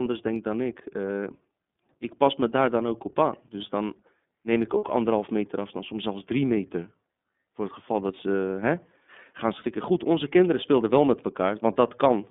anders denkt dan ik ik pas me daar dan ook op aan. Dus dan neem ik ook anderhalf meter afstand, soms zelfs drie meter. Voor het geval dat ze hè, gaan schrikken. Goed, onze kinderen speelden wel met elkaar, want dat kan